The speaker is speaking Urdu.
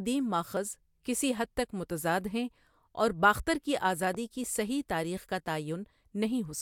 قدیم ماخذ کسی حد تک متضاد ہیں اور باختر کی آزادی کی صحیح تاریخ کا تعین نہیں